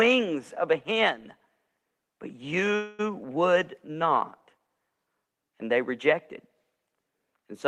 wings of a hen? But you would not. And they rejected. And so